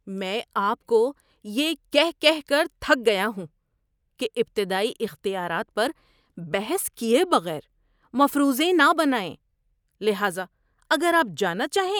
میں آپ کو یہ کہہ کہہ کر تھک گیا ہوں کہ ابتدائی اختیارات پر بحث کیے بغیر مفروضے نہ بنائیں، لہذا اگر آپ جانا چاہیں